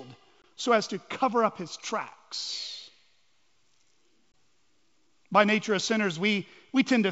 so as to cover up his tracks. By nature, as sinners, we, we tend to